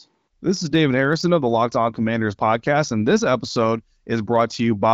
This is David Harrison of the Locked On Commanders podcast, and this episode is brought to you by